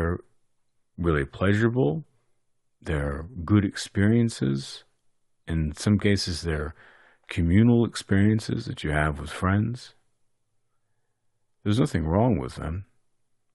they're really pleasurable, they're good experiences. In some cases, they're communal experiences that you have with friends. There's nothing wrong with them.